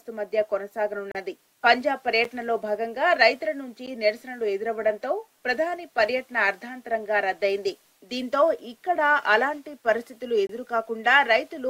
మధ్య కొనసాగనున్నది పంజాబ్ పర్యటనలో భాగంగా రైతుల నుంచి నిరసనలు ఎదురవ్వడంతో ప్రధాని పర్యటన అర్ధాంతరంగా రద్దయింది దీంతో ఇక్కడ అలాంటి పరిస్థితులు ఎదురు కాకుండా రైతులు